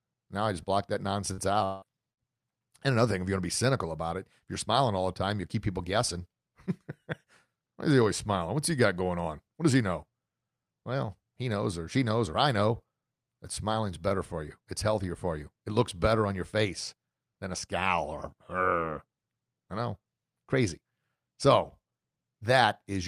Now I just block that nonsense out. And another thing, if you're going to be cynical about it, if you're smiling all the time, you keep people guessing. Why is he always smiling? What's he got going on? What does he know? Well, he knows, or she knows, or I know that smiling's better for you. It's healthier for you. It looks better on your face than a scowl or I know. Crazy. So that is